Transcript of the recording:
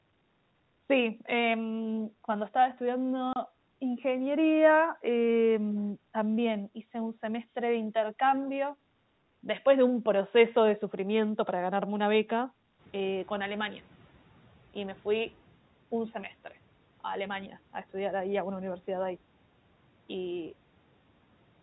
Sí, em, cuando estaba estudiando ingeniería, em, también hice un semestre de intercambio después de un proceso de sufrimiento para ganarme una beca, eh, con Alemania. Y me fui un semestre a Alemania a estudiar ahí, a una universidad ahí. Y